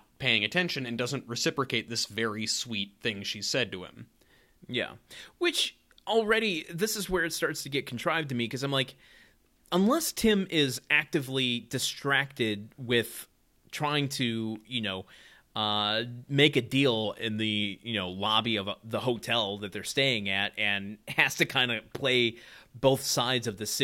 paying attention and doesn't reciprocate this very sweet thing she said to him. Yeah. Which already, this is where it starts to get contrived to me because I'm like, unless Tim is actively distracted with trying to, you know, uh, make a deal in the you know lobby of uh, the hotel that they're staying at and has to kind of play both sides of the